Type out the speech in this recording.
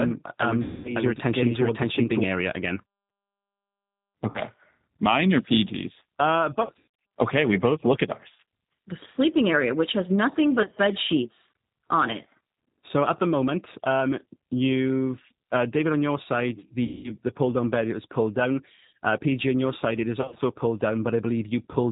um, I would your attention toward the sleeping area again. Okay. Mine or PG's? Uh, both. Okay, we both look at ours. The sleeping area, which has nothing but bed sheets on it. So at the moment, um, you've uh, David on your side the the pull down bed it was pulled down. Uh, PG on your side it is also pulled down, but I believe you pulled